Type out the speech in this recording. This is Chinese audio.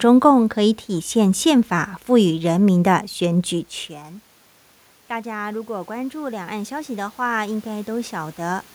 中共可以体现宪法赋予人民的选举权。大家如果关注两岸消息的话，应该都晓得，